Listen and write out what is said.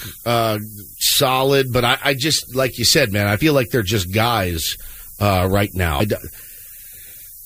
uh, solid. But I, I, just, like you said, man, I feel like they're just guys uh, right now. I,